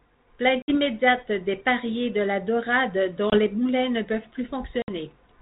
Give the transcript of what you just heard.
Plainte immédiate des pariers de la Daurade dont moulins ne peuvent plus fonctionner.